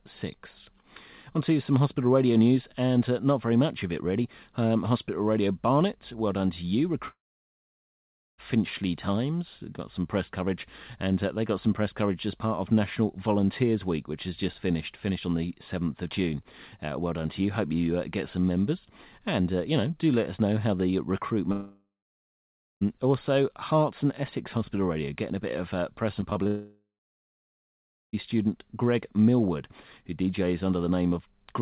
On to some hospital radio news, and uh, not very much of it really. Um, hospital Radio Barnet, well done to you, recruiting Finchley Times. Got some press coverage, and uh, they got some press coverage as part of National Volunteers Week, which has just finished, finished on the 7th of June. Uh, well done to you. Hope you uh, get some members, and uh, you know, do let us know how the recruitment Um, also, Herts and Essex Hospital Radio getting a bit of uh, press and publicity, student Greg Millwood, who DJs under the name of